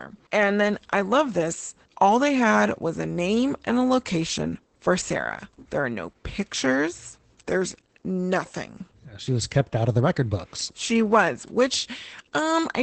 And then I love this. All they had was a name and a location for Sarah. There are no pictures. There's nothing. Yeah, she was kept out of the record books. She was, which um, I